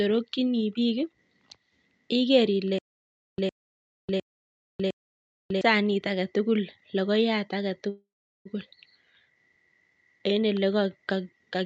nyisurukchini biik igeer ile sanit agetugul logoiyat agetugul ing' olekakiyamdaitoi